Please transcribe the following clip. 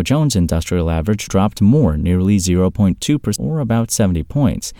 Jones Industrial Average dropped more, nearly 0.2% or about 70 points.